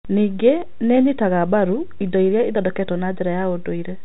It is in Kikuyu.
Ningĩ nĩ ĩnyitaga mbaru indo iria ithondeketwo na njĩra ya ndũire.